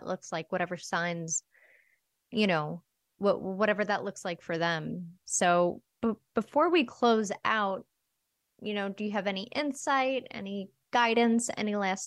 looks like, whatever signs, you know, what whatever that looks like for them. So b- before we close out, you know, do you have any insight, any guidance, any last